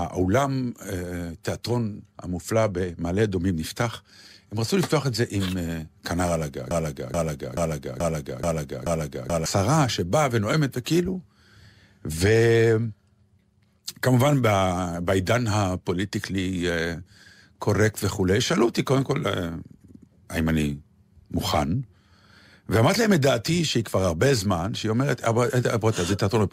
האולם אה, תיאטרון המופלא במעלה אדומים נפתח. הם רצו לפתוח את זה עם אה, כנר על הגג, השרה שבאה ונואמת וכאילו. וכמובן בעידן הפוליטיקלי אה, קורקט וכולי, שאלו אותי קודם כל, האם אני מוכן? ואמרתי להם את דעתי, שהיא כבר הרבה זמן, שהיא אומרת, אברטה, זה תיאטרון